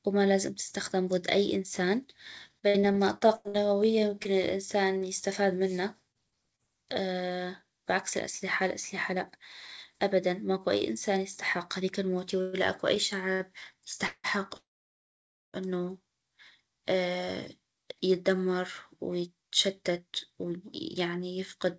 وما لازم تستخدم ضد اي انسان بينما الطاقة النووية ممكن الانسان يستفاد منا بعكس الاسلحة الاسلحة لا ابدا ماكو اي انسان يستحق هذيكا الموتي ولا اكو اي شعب يستحق انو يدمر ويتشتت ويعني يفقد